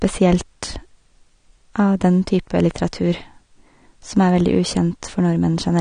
spesielt av den type litteratur, som er veldig ukjent for nordmenn